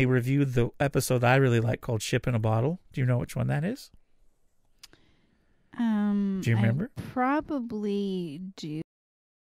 reviewed the episode I really like called "Ship in a Bottle." Do you know which one that is? Um, do you remember? I probably do,